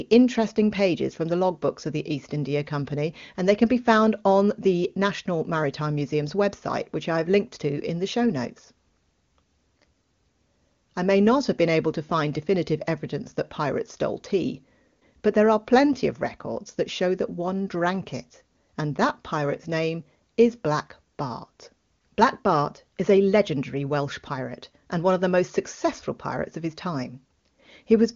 interesting pages from the logbooks of the East India Company, and they can be found on the National Maritime Museum's website, which I have linked to in the show notes. I may not have been able to find definitive evidence that pirates stole tea, but there are plenty of records that show that one drank it, and that pirate's name is Black Bart. Black Bart is a legendary Welsh pirate and one of the most successful pirates of his time. He was